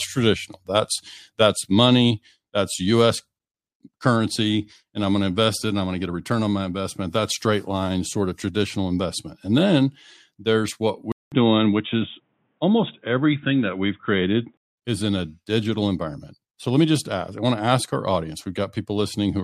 traditional. That's that's money. That's U.S currency and I'm going to invest it and I'm going to get a return on my investment. That's straight line sort of traditional investment. And then there's what we're doing, which is almost everything that we've created is in a digital environment. So let me just ask I want to ask our audience. We've got people listening who